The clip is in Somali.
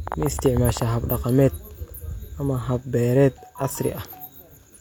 Ma isticmaashaa hab-dhaqameed ama hab-beereed casri ah?